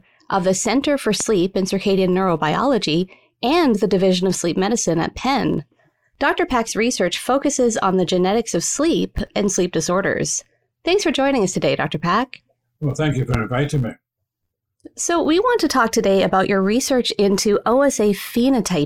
of the Center for Sleep and Circadian Neurobiology and the Division of Sleep Medicine at Penn. Dr. Pack's research focuses on the genetics of sleep and sleep disorders. Thanks for joining us today, Dr. Pack. Well, thank you for inviting me. So, we want to talk today about your research into OSA phenotyping